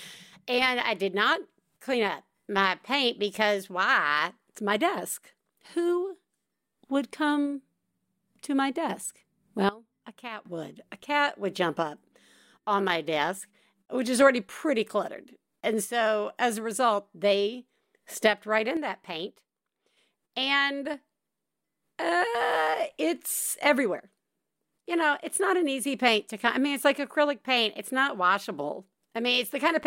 and I did not clean up my paint because why? It's my desk. Who would come to my desk? Well, a cat would. A cat would jump up on my desk, which is already pretty cluttered and so as a result, they stepped right in that paint. And uh, it's everywhere. You know, it's not an easy paint to come. I mean, it's like acrylic paint. It's not washable. I mean, it's the kind of